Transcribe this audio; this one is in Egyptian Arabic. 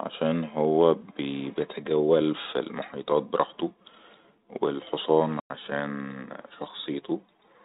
عشان هو ب-بيتجول في المحيطات برحته والحصان عشان شخصيته